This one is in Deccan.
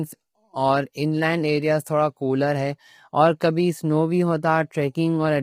اور اِن لینڈ ایریا تھوڑا کولر رہتا۔ اور کبھی سنو بھی ہوتا۔ ٹریکنگ اور